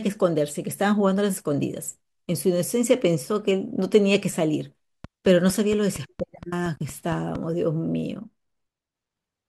que esconderse, que estaban jugando a las escondidas. En su inocencia pensó que él no tenía que salir, pero no sabía lo desesperado que estábamos, Dios mío.